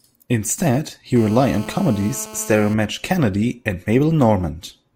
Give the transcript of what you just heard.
Instead, he rely on comedies starring Madge Kennedy and Mabel Normand.